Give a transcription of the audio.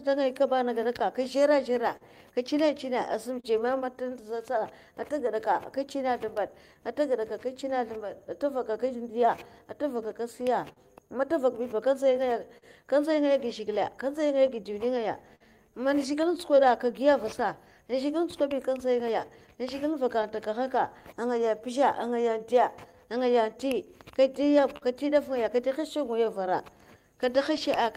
angay kaba aranta kazhèra zhèra kachinè chinè, atagada aka giya atagadaka aka chinè a zlèmbad man tavaka aka siya man zhigilè ntsukoada angaya ndi angaya ndi aka